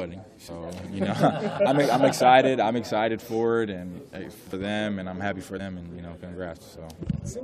wedding, so you know, I'm I'm excited. I'm excited for it and for them, and I'm happy for them, and you know, congrats. So it seems